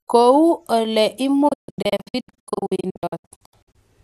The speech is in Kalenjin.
Kou ole imuch David kowendot.